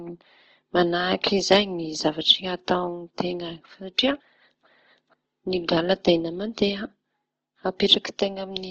manahaky zay ny zavatry atao teña satria ny drala teña mandeha apetrakin-teña